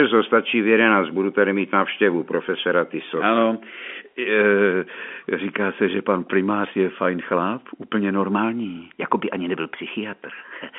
brzo, stačí v 11. Budu tady mít návštěvu profesora Tisota. Ano, e, říká se, že pan primář je fajn chlap, úplně normální, jako by ani nebyl psychiatr.